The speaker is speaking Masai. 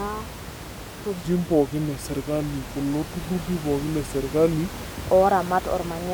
tokitin pookin e serkali kulo turruri pookin le sirkali ooramat ormanyara.